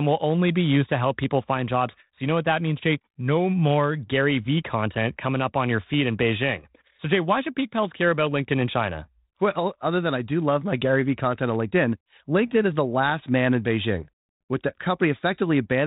will only be used to help people find jobs. So you know what that means, Jay? No more Gary V content coming up on your feed in Beijing. So Jay, why should peak pals care about LinkedIn in China? Well, other than I do love my Gary V content on LinkedIn, LinkedIn is the last man in Beijing. With the company effectively abandoning